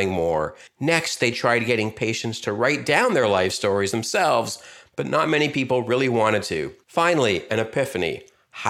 more. Next, they tried getting patients to write down their life stories themselves, but not many people really wanted to. Finally, an epiphany